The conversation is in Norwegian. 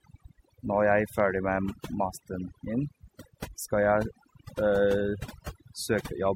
Når jeg ferdig med m masteren min, skal jeg søke jobb